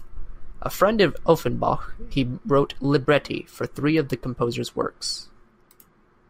A friend of Offenbach, he wrote libretti for three of the composer's works.